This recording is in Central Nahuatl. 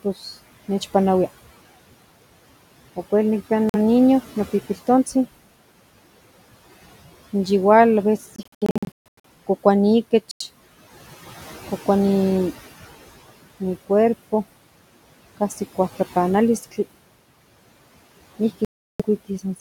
pus nechpanahui okuel nikpia no niños pipiltonzhizhin yi hual aveces ijkin kokua ni ikech kokua ni cuerpo kas tlapazkli nijki kuiti san